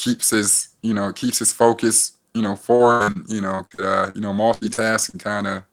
keeps his you know keeps his focus you know forward and you know could uh you know multitask and kind of